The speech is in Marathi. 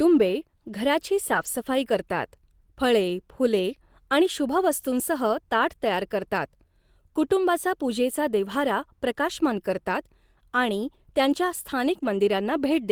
कुटुंबे घराची साफसफाई करतात, फळे, फुले आणि शुभ वस्तूंसह ताट तयार करतात, कुटुंबाचा पुजेचा देव्हारा प्रकाशमान करतात आणि त्यांच्या स्थानिक मंदिरांना भेट